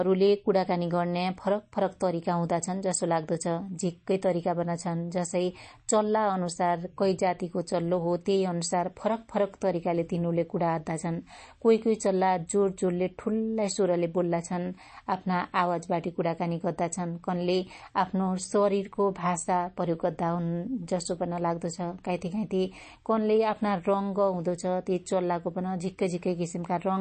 रे बिल्लामा मुइले झिक्कै झिक्कै फरक देख्याकी छु । किन भन्यापछी कुकुर भन्याको घरपरीवार मान्छेसंग बस्न्या एक जनावर हो जो घर बस्यापछी उनले एक मान्छेले अर्को मान्छेलाई जसो स्याहार सुसार गद्दो छ त्यस्सै गर्याकी मुईले धेक्याकी छु । त्यसैगरी मासु झिक्कै मन पणाउदो छ कुकुर भन्यापछि तिनले व्याम पन गद्दो छ अज्याल त कुकुरले झिक्कै ठाँउ अनुसन्धान पन गर्याका हुदा छन् । किन भन्यापछि कुकर झिक्कै झिक्कै बाठो पन हुदो छ । त्यसैगरी कुकुरको शरीर एकदमै बल्यो हुदो छ भन्यापछि बिल्लो चाइ एक्लै बस्न मन पणाउदो छ । त्यल्ले कुकुरका जसरी मासु त खादाई खादैन दुध दहि मन पणाउदो छ भन्यापछि त्यइको शरीर हेद्दा खेरीपन कमजोर हुदो छ । त्यसैगरी बिल्लाले कुकुरले ज्या ज्या गद्दो छ त्यो गर्न सक्तैन् किनकी त्यो हेद्दाइ खेरी पन कमजोर ह्दो छ । सेवा सत्कार जसरी कुकुरले मालीकको गद्दो छ त्यसरी कुकुरले गर्न सक्तैन । आफ्नो जिम्मेवारी पुरा गद्दो छ कुकुरले चाइ । बिल्लो भन्याको कमजोर जसो लाग्दो छ । कम्लो हुदो छ त्यैको छाला भन्यापछि कुकुरको छाला पन छुट्टै बल्यो हुदो छ । खासगरी तिनु दुईले